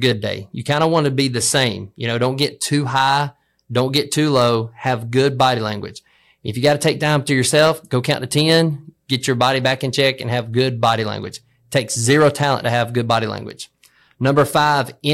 good day. You kind of want to be the same. You know, don't get too high don't get too low. Have good body language. If you got to take time to yourself, go count to 10, get your body back in check, and have good body language. It takes zero talent to have good body language. Number five,